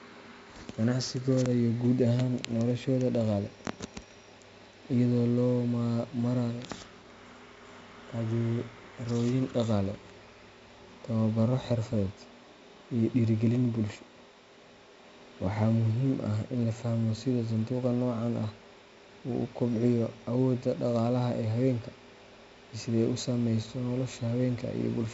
ganacsigooda, iyo guud ahaan noloshooda dhaqaale, iyadoo loo marayo taageerooyin dhaqaale, tababarro xirfadeed, iyo dhiirrigelin bulsho. Waxaa muhiim ah in la fahmo sida sanduuqa noocan ah u kobciyo awooda dhaqaalaha ee haweenka iyo sida ay u saameyso nolosha haweenka iyo